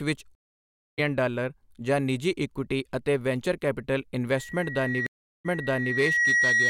ਵਿੱਚ billion dollar ਦਾ ਨਿੱਜੀ ਇਕਇਟੀ ਅਤੇ ਵੈਂਚਰ ਕੈਪੀਟਲ ਇਨਵੈਸਟਮੈਂਟ ਦਾ ਨਿਵੇਸ਼ ਕੀਤਾ